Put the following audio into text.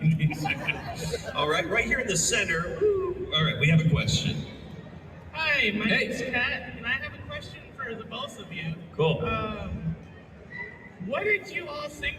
1890s. All right, right here in the center. All right, we have a question. Hi, my hey. name's Pat, and I have a question for the both of you. Cool. Uh, what did you all think